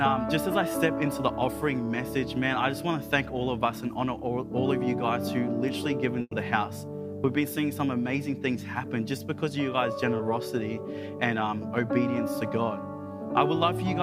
um, just as I step into the offering message, man, I just want to thank all of us and honor all, all of you guys who literally give into the house. We've been seeing some amazing things happen just because of you guys' generosity and um, obedience to God. I would love for you